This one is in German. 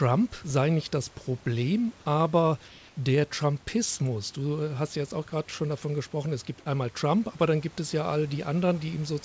Trump sei nicht das Problem, aber der Trumpismus. Du äh, hast jetzt auch gerade schon davon gesprochen, es gibt einmal Trump, aber dann gibt es ja all die anderen, die ihm